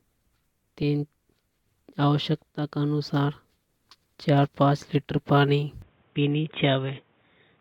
तीन आवश्यकता के अनुसार चार पांच लीटर पानी पीनी चावे